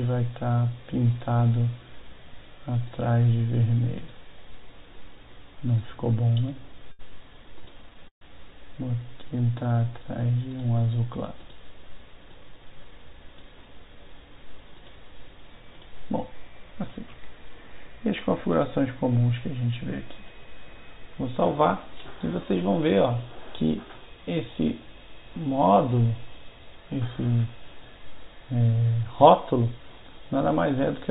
vai estar tá pintado atrás de vermelho. Não ficou bom, né? Vou pintar atrás de um azul claro. assim. E as configurações comuns que a gente vê aqui. Vou salvar e vocês vão ver ó, que esse módulo, esse é, rótulo, nada mais é do que